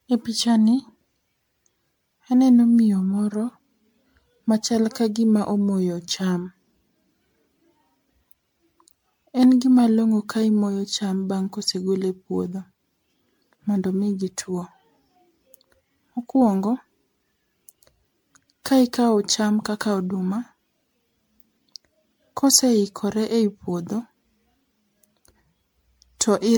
E pichani aneno miyo moro machal kagima omoyo cham. En gima long'o ka imoyo cham bang' ka osegole e puodho mondo mi gituo. Mokuongo ka ikao cham kaka oduma, koseikore ei puodho to